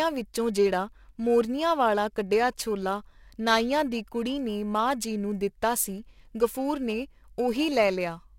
ਵਿੱਚੋਂ ਜਿਹੜਾ ਮੋਰਨੀਆਂ ਵਾਲਾ ਕੱਢਿਆ ਝੋਲਾ ਨਾਈਆਂ ਦੀ ਕੁੜੀ ਨੇ ਮਾਂ ਜੀ ਨੂੰ ਦਿੱਤਾ ਸੀ ਗ਼ਫੂਰ ਨੇ ਉਹੀ ਲੈ ਲਿਆ.